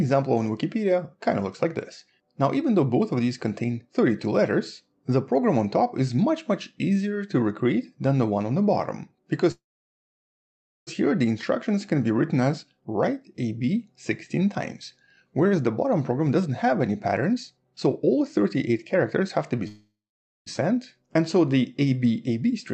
example on Wikipedia kind of looks like this. Now even though both of these contain 32 letters, the program on top is much much easier to recreate than the one on the bottom, because here the instructions can be written as write AB 16 times, whereas the bottom program doesn't have any patterns, so all 38 characters have to be sent, and so the ABAB